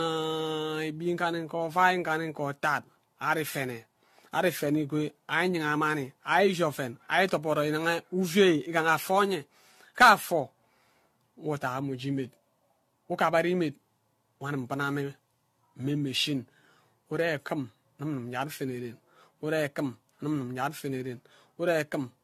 igbi nkani ka ivai nkanikani otad ari ifene ari ifene ikwe ari nyigamani ari ishi oven ari iduboro inege ukey igaha afor inye ka afor nke odai am uje imed ugabara imed anim mbuna me mmi mechine ure egim anim ngim yad mme nfene ren ure ekim anim ndim nyad nfene ren ure ekim